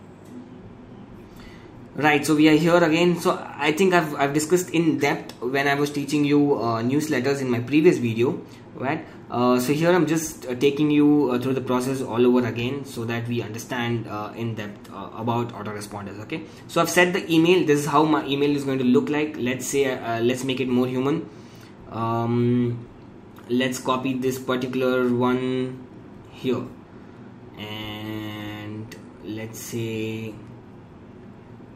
right so we are here again so i think i've, I've discussed in depth when i was teaching you uh, newsletters in my previous video right uh, so here i'm just uh, taking you uh, through the process all over again so that we understand uh, in depth uh, about autoresponders okay so i've set the email this is how my email is going to look like let's say let's make it more human um, let's copy this particular one here and let's say